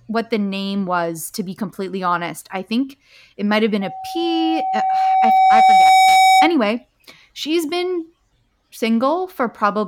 what the name was. To be completely honest, I think it might have been a P. Uh, I forget, but anyway, she's been single for probably